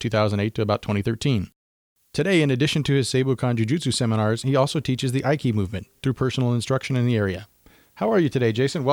2008 to about 2013. Today, in addition to his Seibukan Jiu-Jitsu seminars, he also teaches the Aiki movement through personal instruction in the area. How are you today, Jason?